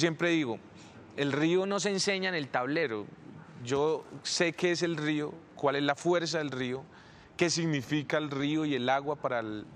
siempre digo, el río no se enseña en el tablero. Yo sé qué es el río, cuál es la fuerza del río, qué significa el río y el agua para,